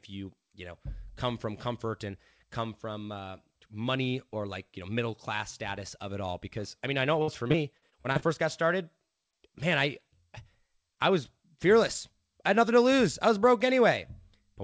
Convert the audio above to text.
you you know come from comfort and come from uh, money or like you know middle class status of it all. Because I mean, I know it was for me when I first got started man, I I was fearless. I had nothing to lose. I was broke anyway. But